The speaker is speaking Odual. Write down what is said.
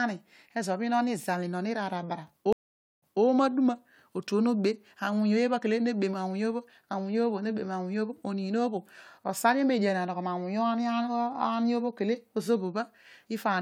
omina ohom izal obolo iraar ani abaram, omo aduma nobe awuny abho bho kele bho mebe mepa di awuny uwuny obho mebo ma awuny obho oniin obho osa dio medien anogho ma awuny ami ani obho kele ozobaba ani